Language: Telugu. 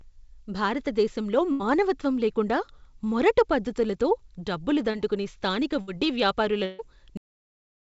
భారతదేశంలో మానవత్వం లేకుండా మొరటు పద్ధతులతో డబ్బులు దండుకునే స్థానిక వడ్డీ వ్యాపారులను సహించలేను.